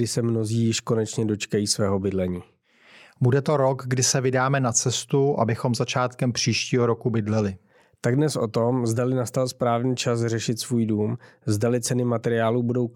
se mnozí již konečně dočkají svého bydlení? Bude to rok, kdy se vydáme na cestu, abychom začátkem příštího roku bydleli. Tak dnes o tom, zdali nastal správný čas řešit svůj dům, zdali ceny materiálů budou